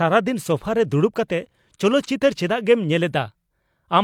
ᱥᱟᱨᱟᱫᱤᱱ ᱥᱳᱯᱷᱟ ᱨᱮ ᱫᱩᱲᱩᱵ ᱠᱟᱛᱮᱫ ᱪᱚᱞᱚᱛ ᱪᱤᱛᱟᱹᱨ ᱪᱮᱫᱟᱜᱮᱢ ᱧᱮᱞᱮᱫᱼᱟ ?